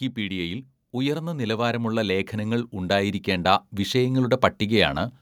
വിക്കിപീഡിയയിൽ ഉയർന്ന നിലവാരമുള്ള ലേഖനങ്ങൾ ഉണ്ടായിരിക്കേണ്ട വിഷയങ്ങളുടെ പട്ടികയാണ്